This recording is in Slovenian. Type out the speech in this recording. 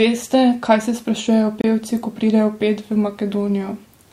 veste, kaj se sprašujejo pevci, ko pridejo pet v Makedonijo?